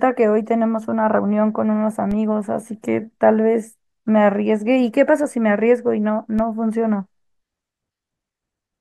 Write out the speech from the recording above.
que hoy tenemos una reunión con unos amigos, así que tal vez me arriesgue. ¿Y qué pasa si me arriesgo y no, no funciona?